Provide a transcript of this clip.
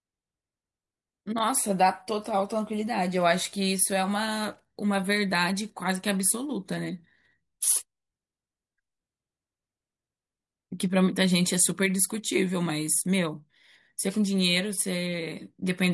Nossa, dá total tranquilidade. Eu acho que isso é uma, uma verdade quase que absoluta, né? Que pra muita gente é super discutível, mas, meu, você com dinheiro, você, dependendo